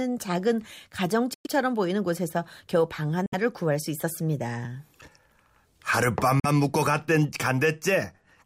작은 가정집처럼 보이는 곳에서 겨우 방 하나를 구할 수 있었습니다. 하룻밤만 묵고 갔던 간댔제.